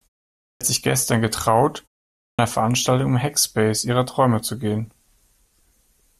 Sie hat sich gestern getraut, zu einer Veranstaltung im Hackspace ihrer Träume zu gehen.